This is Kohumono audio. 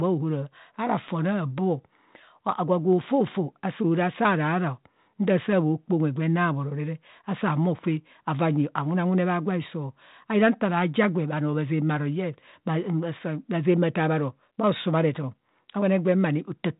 bhaohara ara gon aabe ọ agwo gwo hofofo ɛo ara saa ra ro nta saa bho kpaa unwe genne bhobhora me asaa humo kwe awunawune bha gwaiso ayina ntara ja gwe khanoo bhazeng bho ro yes bha zeng bha ro bho somarethon gwa gwa gwem ani otaa